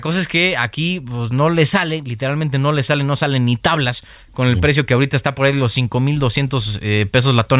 cosa es que aquí pues no les sale, literalmente no les sale, no salen ni tablas con el precio que ahorita está por ahí los 5.200 eh, pesos la